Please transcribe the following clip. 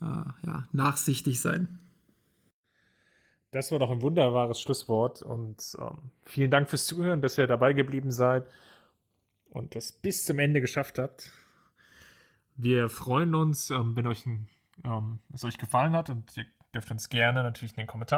äh, ja, nachsichtig sein. Das war doch ein wunderbares Schlusswort und ähm, vielen Dank fürs Zuhören, dass ihr dabei geblieben seid und das bis zum Ende geschafft habt. Wir freuen uns, ähm, wenn euch ein, ähm, es euch gefallen hat und ihr dürft uns gerne natürlich einen Kommentar